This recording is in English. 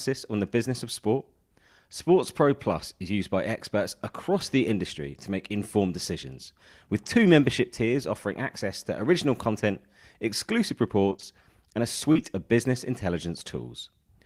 on the business of sport? SportsPro Plus is used by experts across the industry to make informed decisions, with two membership tiers offering access to original content, exclusive reports, and a suite of business intelligence tools.